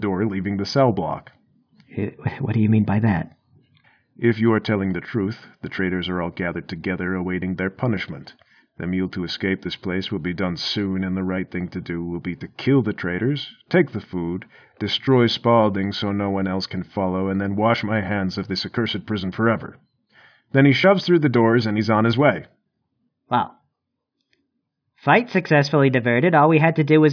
door, leaving the cell block. It, eh, what do you mean by that? If you are telling the truth, the traitors are all gathered together awaiting their punishment. The mule to escape this place will be done soon, and the right thing to do will be to kill the traitors, take the food, destroy Spalding so no one else can follow, and then wash my hands of this accursed prison forever. Then he shoves through the doors and he's on his way. Wow. Fight successfully diverted. All we had to do was